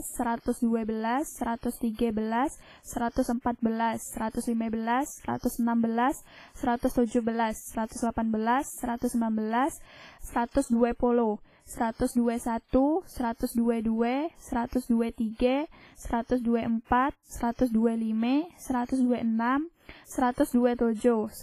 seratos due belas seratos tige belas seratos empat belas seratos lime belas seratos enam belas seratos tojo belas seratos lapan belas seratos sembilan belas seratos due polo seratos due satu seratos due due seratos due tige seratos due empat seratos due lime seratos due enam seratos due tojo